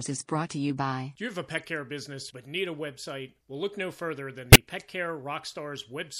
is brought to you by. Do you have a pet care business but need a website? Well, look no further than the Pet Care Rockstars website